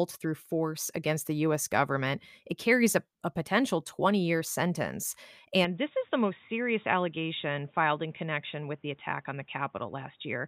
through force against the US government. It carries a, a potential 20 year sentence. And this is the most serious allegation filed in connection with the attack on the Capitol last year.